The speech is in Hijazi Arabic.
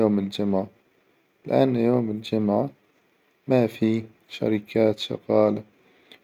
يوم الجمعة، لأن يوم الجمعة ما في شركات شغالة،